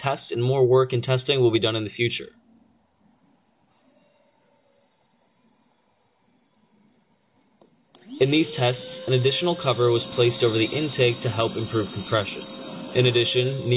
test and more work and testing will be done in the future. In these tests, an additional cover was placed over the intake to help improve compression. In addition,